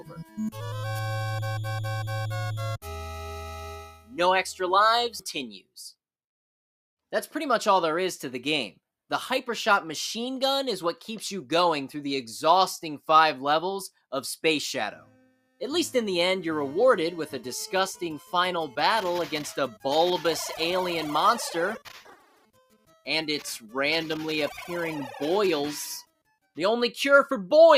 No extra lives, continues. That's pretty much all there is to the game. The Hypershot machine gun is what keeps you going through the exhausting five levels of Space Shadow. At least in the end, you're rewarded with a disgusting final battle against a bulbous alien monster and its randomly appearing boils. The only cure for